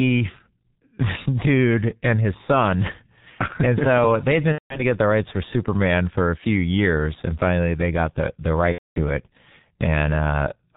dude and his son. and so they had been get the rights for Superman for a few years, and finally they got the, the rights to it. And uh,